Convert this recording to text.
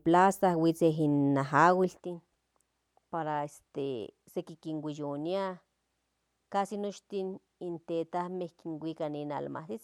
plaza huizhen in ajahuiltin para este seki kinmoyonia casi noshtin in tetanme kinhuika in almazhizhin